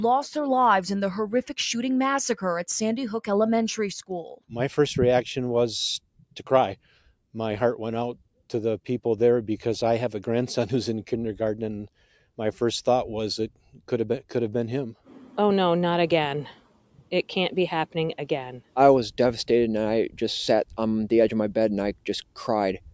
lost their lives in the horrific shooting massacre at Sandy Hook Elementary School. My first reaction was to cry. My heart went out to the people there because I have a grandson who's in kindergarten and my first thought was it could have been, could have been him. Oh no, not again. It can't be happening again. I was devastated and I just sat on the edge of my bed and I just cried.